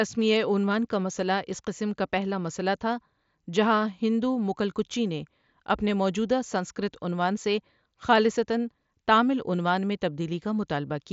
تسمیۂ عنوان کا مسئلہ اس قسم کا پہلا مسئلہ تھا، جہاں ہندو مکل کچی نے اپنے موجودہ سنسکرت عنوان سے خالصتاً تامل عنوان میں تبدیلی کا مطالبہ